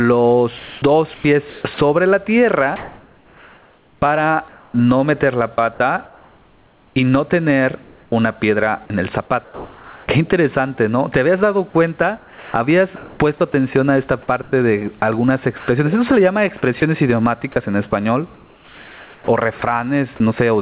los dos pies sobre la tierra? para no meter la pata y no tener una piedra en el zapato. Qué interesante, ¿no? ¿Te habías dado cuenta? ¿Habías puesto atención a esta parte de algunas expresiones? Eso se le llama expresiones idiomáticas en español, o refranes, no sé, o